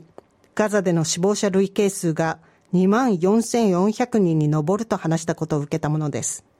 ガザでの死亡者累計数が2万4400人に上ると話したことを受けたものです。